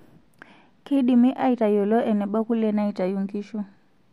Keidimi atayiolo eneba kule naitayu nkishu.